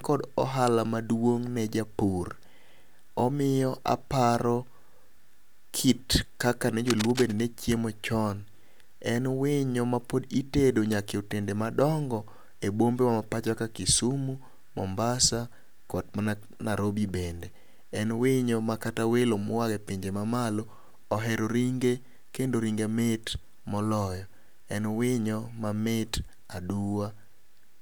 kod ohala maduong' ne japur. Omiyo aparo kit kaka ne joluo bende ne chiemo chon. En winyo ma pod itedo nyake otende madongo e bombe wa ma pacho ka kisumu ,mombasa kod mana Narobi bende. En winyo ma kata welo moa pinje mamalo ohero ringe kendo ringe mit moloyo en winyo mamit aduwa .